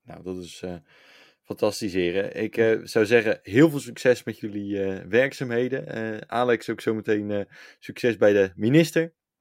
nou dat is uh, fantastisch heren. Ik eh, zou zeggen, heel veel succes met jullie werkzaamheden. Alex ook zometeen succes bij de minister.